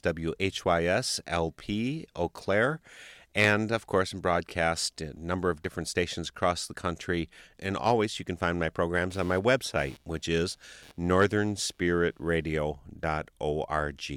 WHYS LP Eau Claire, and of course, in broadcast a number of different stations across the country. And always, you can find my programs on my website, which is northernspiritradio.org.